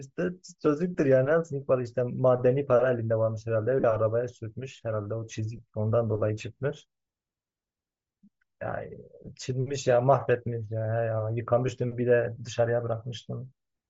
İşte çocuktur yani. Ne yapsın İkbal işte madeni para elinde varmış herhalde. Öyle arabaya sürtmüş. Herhalde o çizik ondan dolayı çıkmış. Ya çizmiş ya mahvetmiş ya. ya yıkamıştım bir de dışarıya bırakmıştım.